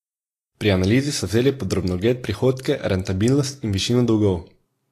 Pri analizi so vzeli pod drobnogled prihodke, rentabilnost in višino dolgov.